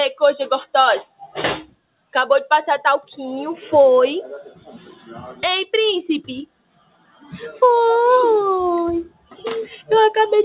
Ei, coxa gortosa. Acabou de passar talquinho, foi. Ei, príncipe. Foi. Eu acabei